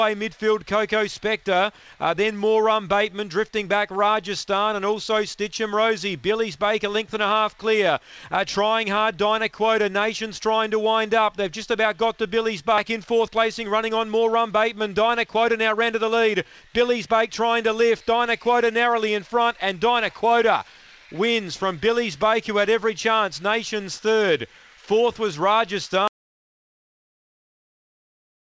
away midfield Coco Spectre. Uh, then Morum Bateman drifting back Rajasthan and also Stitchem Rosie. Billy's Bake a length and a half clear clear. trying hard, Dinah Quota. Nations trying to wind up. They've just about got to Billy's Bake. Back in fourth placing, running on Morum Bateman. Dinah Quota now ran to the lead. Billy's Bake trying to lift. Dinah Quota narrowly in front, and Dinah Quota wins from Billy's Bake, who had every chance. Nations third. Fourth was Rajasthan.